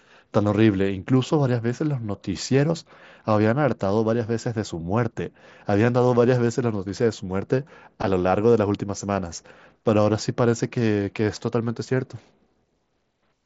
tan horrible. Incluso varias veces los noticieros habían hartado varias veces de su muerte. Habían dado varias veces la noticia de su muerte a lo largo de las últimas semanas. Pero ahora sí parece que, que es totalmente cierto.